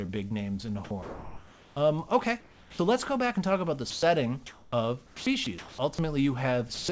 big names in horror. Um, okay, so let's go back and talk about the setting of Species. Ultimately, you have Sil